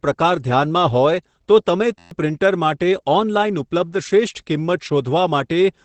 પ્રકાર ધ્યાનમાં હોય, તો તમે પ્રિન્ટર માટે ઑનલાઇન ઉપલબ્ધ શ્રેષ્ઠ કિંમત શોધવા માટે